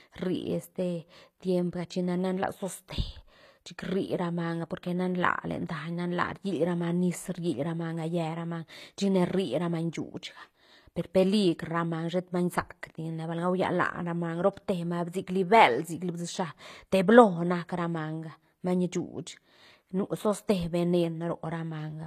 rri este tiemga china nan laa toste chic rri ra manga porque nanla len daiñ nanla riïl ra manga nis riïl ra manga yë ra manga chicane rri ra maiñ shuuch ga per peligra ra manga shet maiñ sac dine bal gauyala manga roob te ramanga sigli bël sigli bsi shaac te blo nac ra manga maiñ shuuch nu soste benen ro ra manga